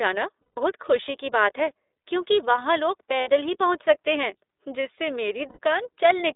जाना बहुत खुशी की बात है क्योंकि वहाँ लोग पैदल ही पहुँच सकते हैं जिससे मेरी दुकान चल